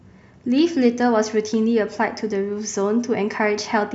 leaf litter was routinely applied to the root zone to encourage healthy